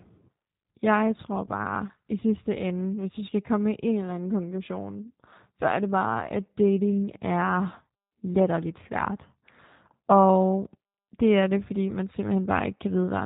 Jeg tror bare, i sidste ende, hvis vi skal komme med en eller anden konklusion, så er det bare, at dating er latterligt svært. Og det er det, fordi man simpelthen bare ikke kan vide, hvad